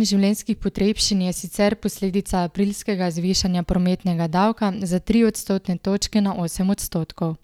življenjih potrebščin je sicer posledica aprilskega zvišanja prometnega davka za tri odstotne točke na osem odstotkov.